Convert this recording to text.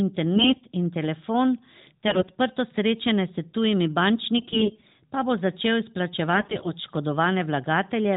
internet in telefon ter odprto srečanje s tujimi bančniki, pa bo začel izplačevati oškodovane vlagatelje